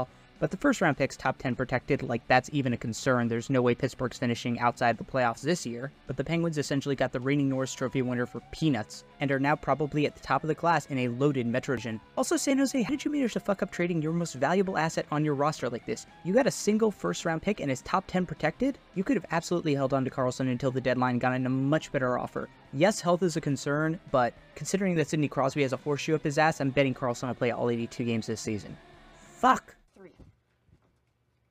But the first round picks top 10 protected, like that's even a concern. There's no way Pittsburgh's finishing outside the playoffs this year. But the Penguins essentially got the reigning Norris Trophy winner for peanuts and are now probably at the top of the class in a loaded Metro division. Also, San Jose, how did you manage to fuck up trading your most valuable asset on your roster like this? You got a single first round pick and is top 10 protected? You could have absolutely held on to Karlsson until the deadline, gotten a much better offer. Yes, health is a concern, but considering that Sidney Crosby has a horseshoe up his ass, I'm betting Karlsson will play all 82 games this season. Fuck! three.